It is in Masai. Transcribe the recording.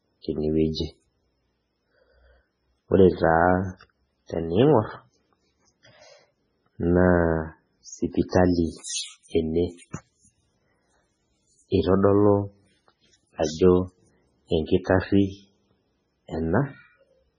tenewueji. Ore taa tening'or, naa sipitali ene. Itodolu ajo enkitarri ena,